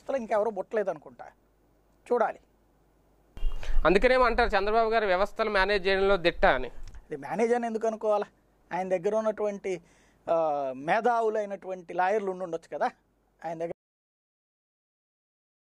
ఇంకెవరో బుట్టలేదు అనుకుంటా చూడాలి అందుకనేమంటారు చంద్రబాబు గారు వ్యవస్థలు మేనేజ్ చేయడంలో దిట్ట అని అది మేనేజ్ అని ఎందుకు అనుకోవాలా ఆయన దగ్గర ఉన్నటువంటి మేధావులైనటువంటి లాయర్లు ఉండుండొచ్చు కదా ఆయన దగ్గర